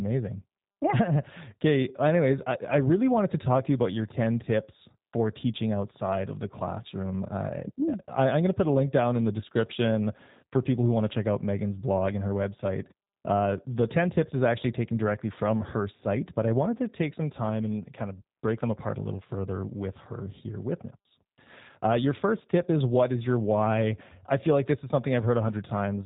amazing yeah okay anyways I, I, really wanted to talk to you about your 10 tips for teaching outside of the classroom uh, mm. I, am going to put a link down in the description for people who want to check out megan's blog and her website uh, the 10 tips is actually taken directly from her site but i wanted to take some time and kind of break them apart a little further with her here with us. Uh, your first tip is what is your why? I feel like this is something I've heard a hundred times.